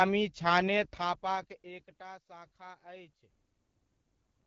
लामिछाने थापाक एकटा शाखा अछि।